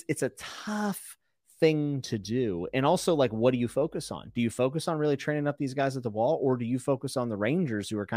it's a tough thing to do. And also, like, what do you focus on? Do you focus on really training up these guys at the wall, or do you focus on the Rangers who are kind